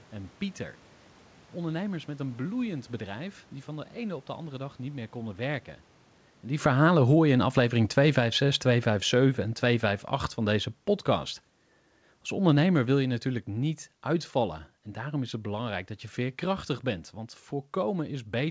en Pieter. Ondernemers met een bloeiend bedrijf die van de ene op de andere dag niet meer konden werken. En die verhalen hoor je in aflevering 256, 257 en 258 van deze podcast. Als ondernemer wil je natuurlijk niet uitvallen. En daarom is het belangrijk dat je veerkrachtig bent, want voorkomen is beter